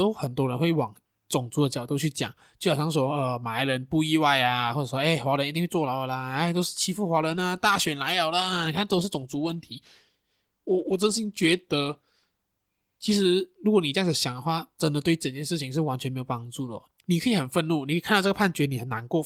候很多人会往种族的角度去讲，就好像说呃，马来人不意外啊，或者说哎，华人一定会坐牢啦，哎，都是欺负华人啊，大选来了，啦，你看都是种族问题。我我真心觉得，其实如果你这样子想的话，真的对整件事情是完全没有帮助的。你可以很愤怒，你看到这个判决，你很难过、